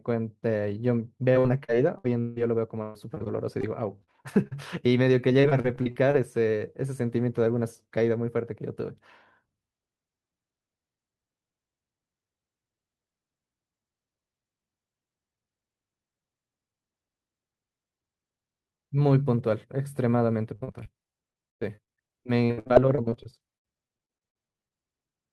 cuente, yo veo una caída, hoy en día yo lo veo como algo súper doloroso y digo, au. Y medio que llego a replicar ese, ese sentimiento de alguna s- caída muy fuerte que yo tuve. Muy puntual, extremadamente puntual. Sí, me valoro mucho. eso.